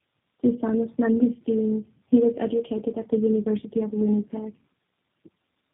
The son of Manley Steen, he was educated at the University of Winnipeg.